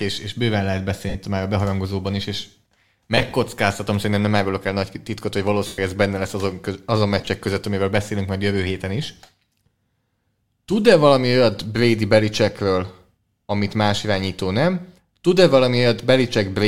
és, és bőven lehet beszélni itt már a beharangozóban is, és megkockáztatom, szerintem nem elvölök el nagy titkot, hogy valószínűleg ez benne lesz azon, köz, azon meccsek között, amivel beszélünk majd jövő héten is. Tud-e valami olyat Brady Belicekről, amit más irányító nem? Tud-e valami olyat Belicek